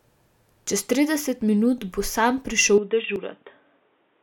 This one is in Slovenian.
Čez trideset minut bo Sam prišel dežurat.